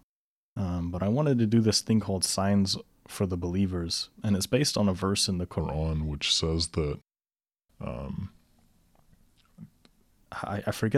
Um, but I wanted to do this thing called Signs for the Believers, and it's based on a verse in the Quran which says that. Um, I, I forget